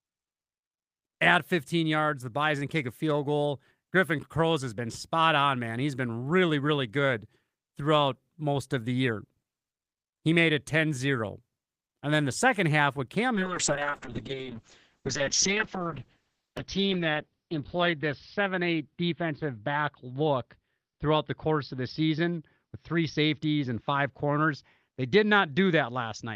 At 15 yards, the Bison kick a field goal. Griffin Crosa has been spot on, man. He's been really, really good throughout most of the year. He made it 10 0. And then the second half, what Cam Miller said after the game was that Samford, a team that employed this 7 8 defensive back look throughout the course of the season with three safeties and five corners, they did not do that last